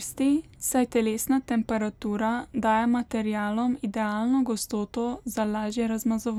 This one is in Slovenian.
prsti, saj telesna temperatura daje materialom idealno gostoto za lažje razmazovanje.